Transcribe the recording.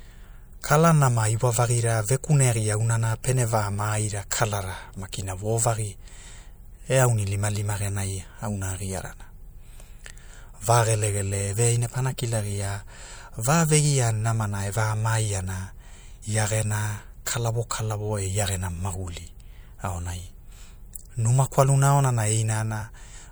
Kala nama iwavagira ve kuneagi aunana pene va maaira kalara makina wovagi, e aunilimalima auna a giarana, va gelegele, eveaina pana kilagia, va vegia namana e va maai ana ia geno kalawo kalawo ai gena maguli aonai, numa kwaluna aonanai na,